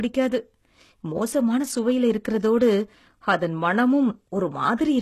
பிடிக்காது. மோசமான சுவையில இருக்கிறதோடு, அதன் மணமும் ஒரு மாதிரி